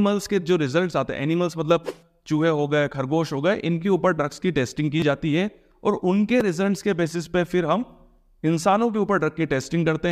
animals के जो result आते हैं एनिमल्स मतलब चूहे हो गए खरगोश हो गए इनके ऊपर ड्रग्स की टेस्टिंग की जाती है और उनके रिजल्ट्स के बेसिस पे फिर हम इंसानों के ऊपर ड्रग की टेस्टिंग करते